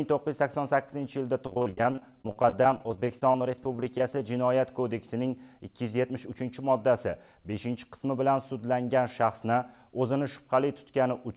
1988-yilda tug'ilgan muqaddam O'zbekiston Respublikasi Jinoyat kodeksining 273-moddasi 5-qismi bilan sudlangan shaxsni o'zini shubhali tutgani